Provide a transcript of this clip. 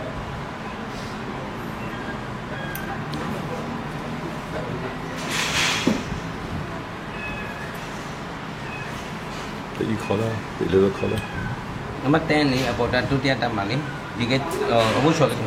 you call her the little call her နံပါတ်10လေးအပေါ်တာဒုတိယတက်မှာလေဒီကအခုချောိ